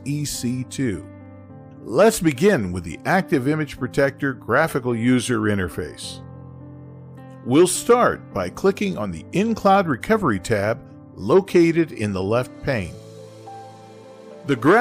EC2. Let's begin with the Active Image Protector graphical user interface. We'll start by clicking on the In-Cloud Recovery tab located in the left pane. The